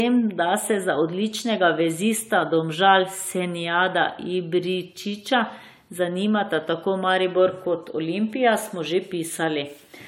da se za odličnega vezista Domžal Senijada Ibričića zanimata tako Maribor kot Olimpija smo že pisali.